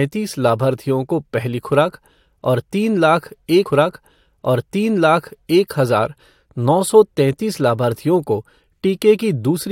पैंतीस लाभार्थियों को पहली खुराक और तीन लाख एक हजार नौ सौ तैंतीस लाभार्थियों को टीके की दूसरी